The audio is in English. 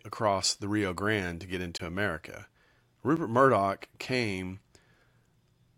across the Rio Grande to get into America. Rupert Murdoch came